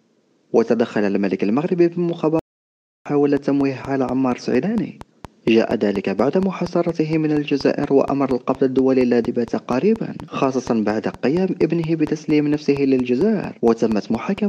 وتدخل الملك المغربي بمخابراته بمحاولة تمويه على عمار سعيداني جاء ذلك بعد محاصرته من الجزائر وأمر القبض الدولي الذي بات قريبا خاصة بعد قيام ابنه بتسليم نفسه للجزائر وتمت محاكمته